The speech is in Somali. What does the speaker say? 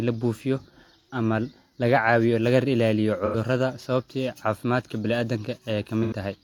labuufiyo ama laga caawiyo lagana ilaaliyo cudurada Sabato ah cafimaadka biniadamka ayeey kamid